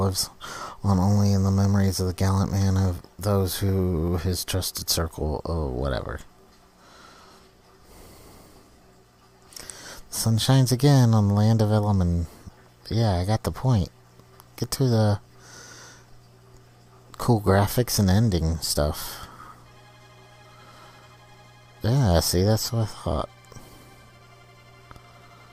lives on only in the memories of the gallant man of those who his trusted circle, oh, whatever. sun shines again on the land of Elamon. Yeah, I got the point. Get to the cool graphics and ending stuff. Yeah, see, that's what I thought.